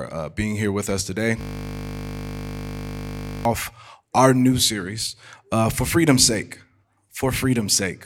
uh, being here with us today. off our new series uh, for freedom's sake. For freedom's sake.